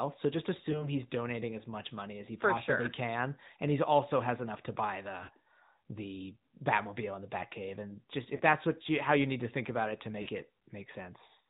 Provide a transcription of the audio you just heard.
So just assume he's donating as much money as he For possibly sure. can, and he's also has enough to buy the the Batmobile and the Batcave, and just if that's what you how you need to think about it to make it make sense,